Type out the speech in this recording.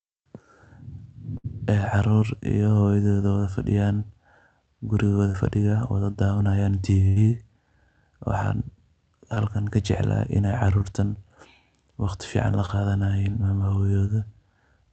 Ee caruur iyo hoyadod oo wadafadhiyan gurigoda fadhiyan wadadawanayan tv waxan halkan kajeclahay iney caruurtan waqti fican laqadanayan hoyadod